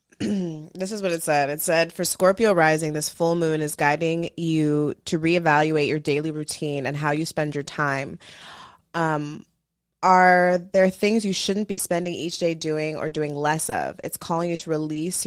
this is what it said. It said, for Scorpio rising, this full moon is guiding you to reevaluate your daily routine and how you spend your time. Um, are there things you shouldn't be spending each day doing or doing less of? It's calling you to release